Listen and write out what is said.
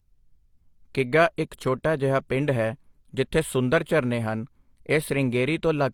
ਕਿਗਾ ਇੱਕ ਛੋਟਾ ਜਿਹਾ ਪਿੰਡ ਹੈ, ਜਿੱਥੇ ਸੁੰਦਰ ਝਰਨੇ ਹਨ, ਇਹ ਸ੍ਰਿੰਗੇਰੀ ਤੋਂ